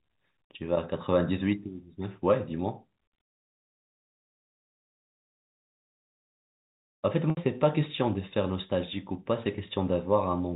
Tu vas à huit ou neuf Ouais, dis-moi. En fait, moi, c'est pas question de faire nostalgique ou pas, c'est question d'avoir un manga